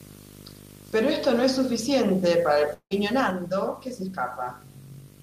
Pero esto no es suficiente para el pequeño Nando, que se escapa.